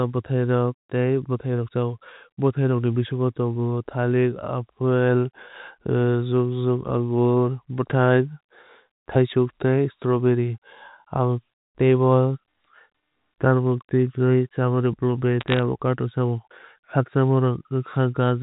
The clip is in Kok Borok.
bwthai tei bwthairok chao. Bwthairokni bisingo tongo thalik aple jwngjwng angur bwthwng thaichuk tei strawberi. Ang teibo tarmuk tui ta chamung blueberry tei avocado chao. Khakchangmarok wngkha